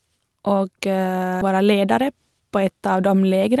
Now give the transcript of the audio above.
Og jeg være leder på ett av dom lägren.